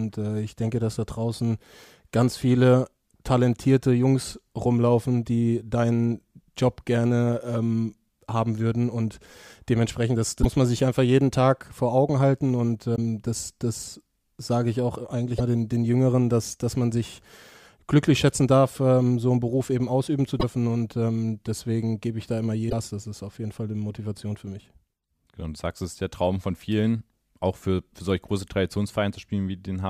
Und äh, ich denke, dass da draußen ganz viele talentierte Jungs rumlaufen, die deinen Job gerne ähm, haben würden und dementsprechend, das, muss man sich einfach jeden Tag vor Augen halten und ähm, das, das sage ich auch eigentlich den, den Jüngeren, dass, dass man sich glücklich schätzen darf, ähm, so einen Beruf eben ausüben zu dürfen und ähm, deswegen gebe ich da immer jeden Gas, das ist auf jeden Fall eine Motivation für mich. Genau, du sagst, es ist der Traum von vielen, auch für, für solch große Traditionsvereine zu spielen wie den